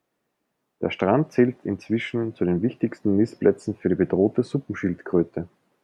Der Strand zählt inzwischen zu den wichtigsten Nistplätzen für die bedrohte Suppenschildkröte.